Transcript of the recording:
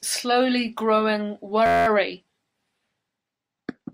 slowly growing worry.